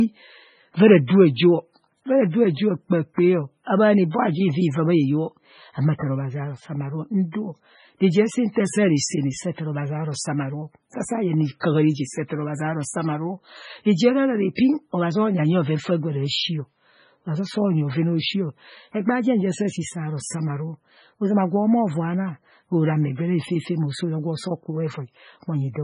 vaa ra duu ajo varaa duu ajo akpakpaa ọ bhaana ibo aju ivivaa bha heyo ọ maa taa abhazi aro samaru ndoo. Reje asen nta saa resene saa taar obhazi aro samaru ọ nta saa yen hokaha reje saa taar obhazi aro samaru ọ, reje arara piin obhazi onyanyi faa gwo ara shii o. Obhazi osoo nyi obhoven oshi. Egbee ajen ja saa shii saro samaruo ozama agwo homovai ana, soo ra mee gwe re ha fafe mo soo ra gwo soo kubho evoi onyi do